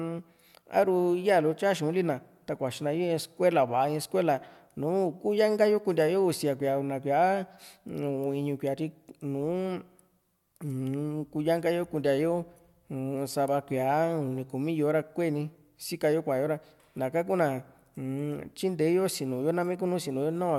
a´ru ya li tya xu´un lina ta kuaxina yo in escuela va´a in escuela nùù kuyanka yo kuntía yo usia kuía una kuía a u´un iñu kuía tyi nùù kuyanka yo kuntíayo sava kuía a uni kumi yó´o ra kueni si´ka yo kua´yo naka kuna uu-n tyinte yo sinu´yo nami kunu sinu´yo nahua